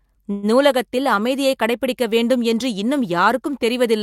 நூலகத்தில் அமைதியை கடைபிடிக்க வேண்டும். என்று இன்னும் யாருக்கும் தெரிவதில்லை.